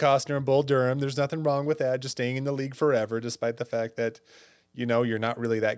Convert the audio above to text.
Costner and Bull Durham. There's nothing wrong with that. Just staying in the league forever, despite the fact that you know, you're not really that